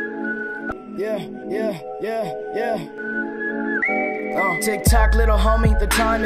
Yeah, yeah. Oh. Tick tock, little homie, the time